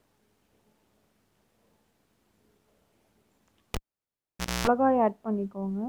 மிளகாய் ஆட் பண்ணிக்கோங்க